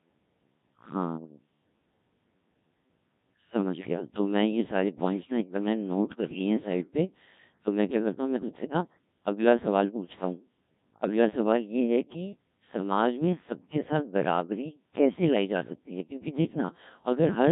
हाँ समझ गया तो मैं ये सारे पॉइंट्स ना एक बार मैंने नोट कर लिए हैं साइड पे तो मैं क्या करता हूँ मैं तुझसे ना अगला सवाल पूछता हूँ अगला सवाल ये है कि समाज में सबके साथ बराबरी कैसे लाई जा सकती है क्योंकि देखना अगर हर